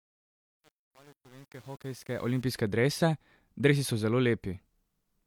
V intervjuju je pohvalil slovenske hokejske olimpijske drese: "Dresi so zelo lepi.